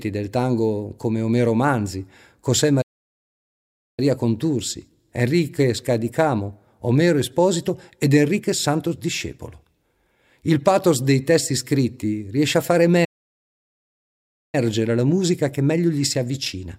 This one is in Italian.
del tango come Omero Manzi, José Maria Contursi, Enrique Scadicamo, Omero Esposito ed Enrique Santos Discepolo. Il pathos dei testi scritti riesce a far emergere la musica che meglio gli si avvicina.